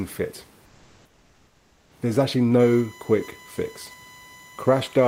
fit? There's actually no quick fix. Crash diets